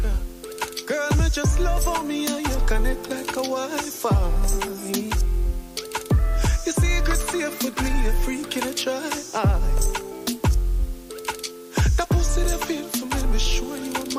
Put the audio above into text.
Girl, me just love on me and you connect like a Wi-Fi. Your secret's safe with me, a freak in a try. That pussy that fit for me, be sure you on